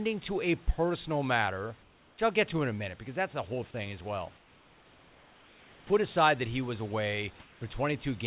to a personal matter, which I'll get to in a minute because that's the whole thing as well. Put aside that he was away for 22